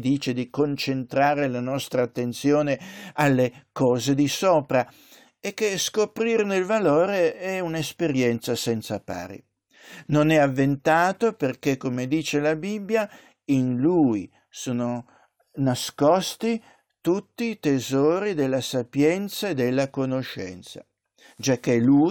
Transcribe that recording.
dice di concentrare la nostra attenzione alle cose di sopra e che scoprirne il valore è un'esperienza senza pari. Non è avventato perché, come dice la Bibbia, in lui sono nascosti tutti i tesori della sapienza e della conoscenza, già che lui